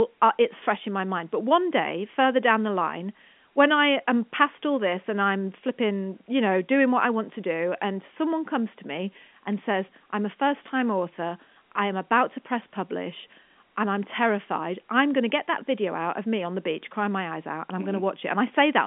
uh, it's fresh in my mind. But one day further down the line, when I am past all this and I'm flipping, you know, doing what I want to do, and someone comes to me and says, I'm a first time author, I am about to press publish, and I'm terrified, I'm going to get that video out of me on the beach crying my eyes out and I'm mm-hmm. going to watch it. And I say that